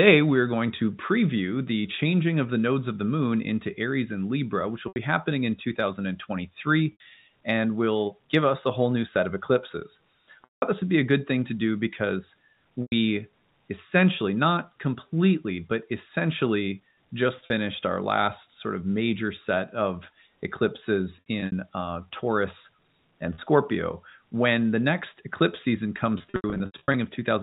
today we're going to preview the changing of the nodes of the moon into Aries and Libra, which will be happening in 2023 and will give us a whole new set of eclipses. thought this would be a good thing to do because we essentially, not completely, but essentially just finished our last sort of major set of eclipses in uh, Taurus and Scorpio, when the next eclipse season comes through in the spring of